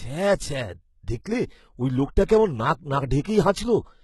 ছ্যা ছ্যাঃ! দেখলে ওই লোকটা কেমন নাক না ঢেকেই হাঁচল?